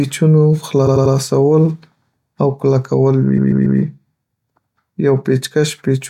پیجونو خلاصول او کلکول وی، یو پېچ کش پیچونه